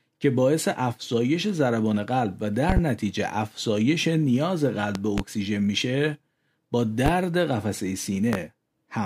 که باعث افزایش ضربان قلب و در نتیجه افزایش نیاز قلب به اکسیژن میشه با درد قفسه سینه